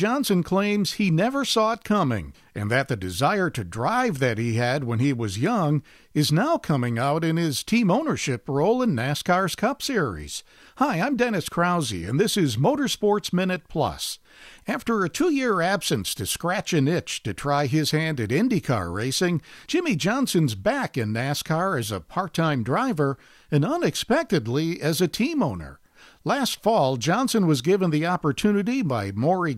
Johnson claims he never saw it coming and that the desire to drive that he had when he was young is now coming out in his team ownership role in NASCAR's Cup Series. Hi, I'm Dennis Krause, and this is Motorsports Minute Plus. After a two year absence to scratch an itch to try his hand at IndyCar racing, Jimmie Johnson's back in NASCAR as a part time driver and unexpectedly as a team owner. Last fall, Johnson was given the opportunity by Maury